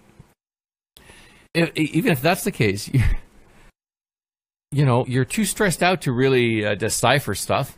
if, even if that's the case you, you know you're too stressed out to really uh, decipher stuff